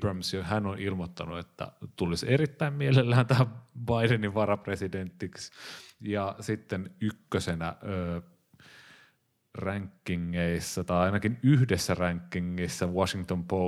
Abrams, ja hän on ilmoittanut, että tulisi erittäin mielellään tähän Bidenin varapresidenttiksi. Ja sitten ykkösenä ö, rankingeissa, tai ainakin yhdessä rankingissa Washington